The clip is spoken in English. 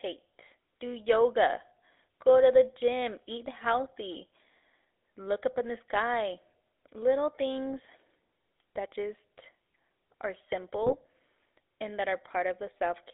Meditate, do yoga, go to the gym, eat healthy. Look up in the sky. Little things that just are simple and that are part of the self-care